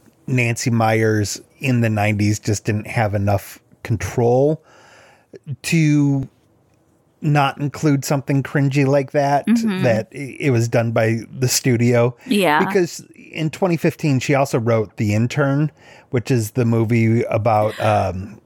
Nancy Meyers in the 90s just didn't have enough control to not include something cringy like that mm-hmm. that it was done by the studio yeah because in 2015 she also wrote the intern which is the movie about um,